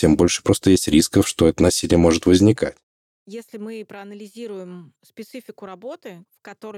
тем больше просто есть рисков, что это насилие может возникать. Если мы проанализируем специфику работы, в которой